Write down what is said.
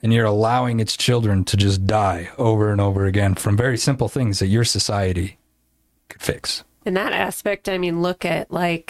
And you're allowing its children to just die over and over again from very simple things that your society could fix. In that aspect, I mean, look at like